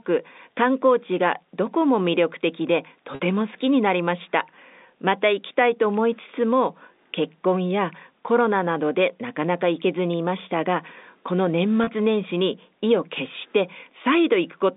く観光地がどこも魅力的でとても好きになりましたまた行きたいと思いつつも結婚やコロナなどでなかなか行けずにいましたがこの年末年始に意を決して再度行くこ